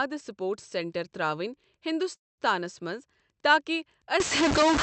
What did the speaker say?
زیادٕ sports centre ترٛاوٕنۍ ہندُستانَس منٛز تاکہ اأسۍ ہٮ۪کو اتہ